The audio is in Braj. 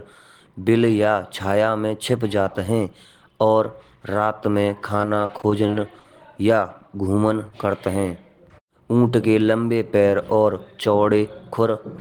बिल यह छाया में छिप जाते हैं। और रात में खाना खोज या घुमान करते हैं। ऊंट के लंबे पैर और चौड़े खुर